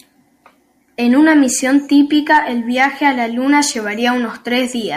En una misión típica el viaje a la Luna llevaría unos tres